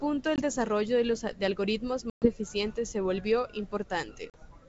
punto el desarrollo de algoritmos más eficientes se volvió importante.